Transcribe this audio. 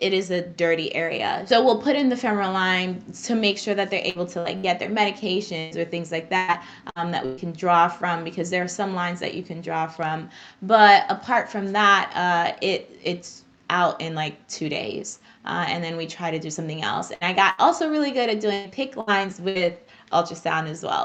it is a dirty area. So we'll put in the femoral line to make sure that they're able to like get their medications or things like that um, that we can draw from because there are some lines that you can draw from. But apart from that, uh, it it's out in like two days. Uh, and then we try to do something else. And I got also really good at doing PICC lines with ultrasound as well.